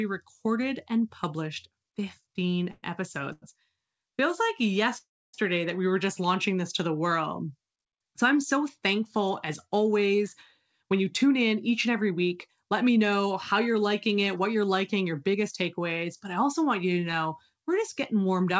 recorded and published 15 episodes. Feels like yesterday that we were just launching this to the world. So I'm so thankful, as always, when you tune in each and every week. Let me know how you're liking it, what you're liking, your biggest takeaways. But I also want you to know we're just getting warmed